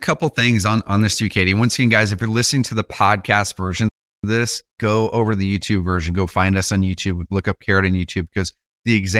couple things on on this too, Katie. Once again, guys, if you're listening to the podcast version of this, go over the YouTube version. Go find us on YouTube. Look up Carrot on YouTube because the